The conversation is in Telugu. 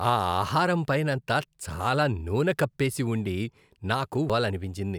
ఆ ఆహారం పైనంతా చాలా నూనె కప్పేసి ఉండి నాకు చేసుకోవాలనిపించింది.